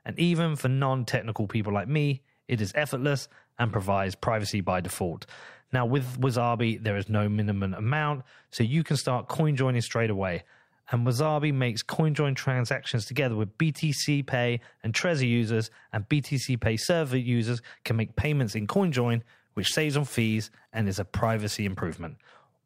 and even for non technical people like me, it is effortless and provides privacy by default. Now, with Wasabi, there is no minimum amount, so you can start coin joining straight away. And Wasabi makes CoinJoin transactions together with BTC Pay and Trezor users, and BTC Pay server users can make payments in CoinJoin which saves on fees and is a privacy improvement.